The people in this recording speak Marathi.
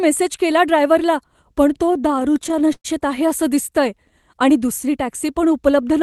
मेसेज केला ड्रायव्हरला पण तो दारूच्या नशेत आहे असं दिसतंय आणि दुसरी टॅक्सी पण उपलब्ध